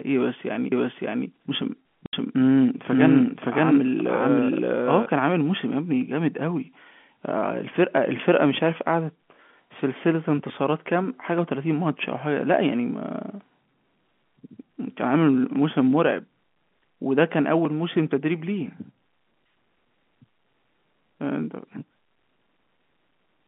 إيه بس يعني موسم مم. فكان عامل آه آه، كان عامل موسم يا ابني جامد قوي آه الفرقة الفرقة مش عارف قعدت سلسلة انتصارات كام حاجة و30 ماتش أو حاجة لا يعني ما كان عامل موسم مرعب وده كان أول موسم تدريب ليه آه، ده-